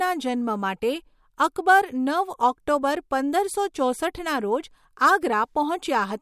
જન્મ માટે અકબર નવ ઓક્ટોબર પંદરસો ચોસઠના રોજ આગ્રા પહોંચ્યા